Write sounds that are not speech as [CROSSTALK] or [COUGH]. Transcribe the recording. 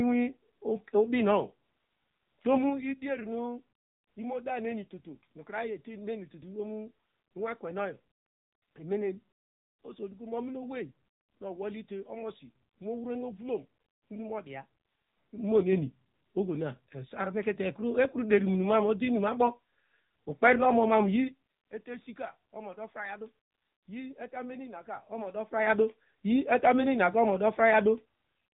mu inisi [UNINTELLIGIBLE] ubinow utom idier nu imu daneni tobu nu aya tulu ivom inwekwenow inenen oso odukom ominowey nu owolyite omosi mohrono ovulom nunu modia imoneni ohona esarvekete ekruderumamu ude inumna abo ukperinomo mam yi eta esi ka omo oda frayadu yi eta mene inaka omo odafrayer adu yi eta mene inaka omo odafraya adu.